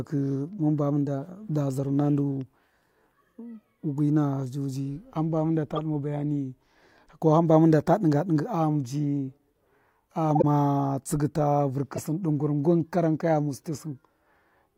mun bada zaruna ndu gwṫna juji hamba mun da ta dṫma bayani ko hamba mun data dṫnga dṫnga a gham ji a ghana tsṫgṫ ta vṫrkṫsṫn dumgurugum karan kaye ghamu sṫ tṫ sṫn